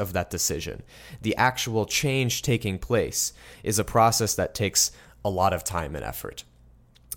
of that decision, the actual change taking place, is a process that takes a lot of time and effort.